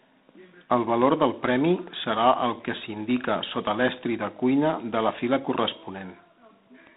El valor del premi serà el que s'indica sota l'estri de cuina de la fila corresponent.